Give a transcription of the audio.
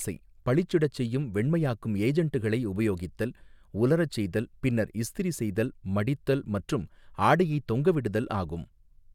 பசை பளிச்சிடச் செய்யும் வெண்மையாக்கும் ஏஜென்ட்டுகளை உபயோகித்தல் உலரச் செய்தல் பின்னர் இஸ்திரி செய்தல் மடித்தல் மற்றும் ஆடையைத் தொங்கவிடுதல் ஆகும்.